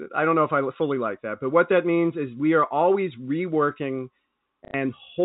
I don't know if I fully like that, but what that means is we are always reworking and holding